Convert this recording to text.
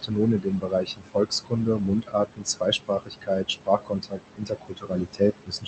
nun in den Bereichen Volkskunde, Mundarten, Zweisprachigkeit, Sprachkontakt, Interkulturalität wissenschaftlich